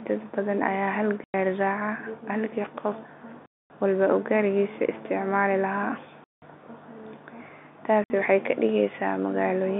dad badan ayaa hal gaari raaca halkii qof walba uu gaarigiisa isticmaali lahaa. Taasi waxay ka dhigaysaa magaalooyinka